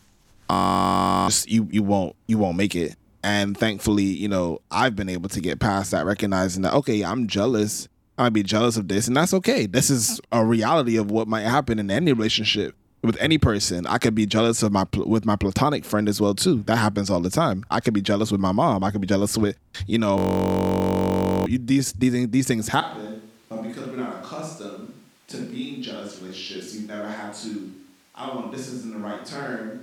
just you you won't you won't make it. And thankfully, you know, I've been able to get past that, recognizing that, okay, I'm jealous. I'd be jealous of this, and that's okay. This is a reality of what might happen in any relationship with any person. I could be jealous of my with my platonic friend as well too. That happens all the time. I could be jealous with my mom. I could be jealous with you know you, these these these things happen, but because we're not accustomed to being jealous in relationships, you've never had to. I don't want. This isn't the right term,